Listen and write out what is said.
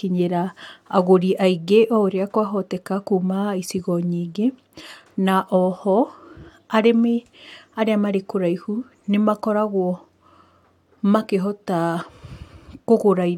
gũkinyĩra agũri aingĩ o ũrĩa kwahoteka kuma icigo nyingĩ, na o ho, arĩmi arĩa marĩ kũraihu, nĩ makoragwo makĩhota kũgũra